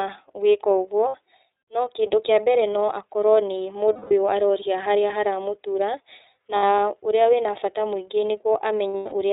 gwĩka ũguo, no kĩndũ kĩa mbere no akorwo nĩ mũndũ ũyũ aroria harĩa haramũtura, na ũrĩa wĩna bata mũingĩ nĩguo amenye ũrĩa